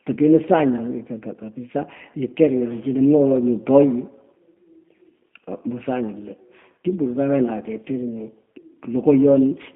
Topeno sany nyu kabisa iter ngalechino mwoghoi nyu poyu, ombo sagh la, kumburto kena oketer nyu lokoyon